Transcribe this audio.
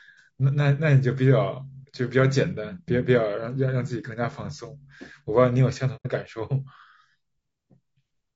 那那那你就比较就比较简单，比较比较让让让自己更加放松。我不知道你有相同感受吗。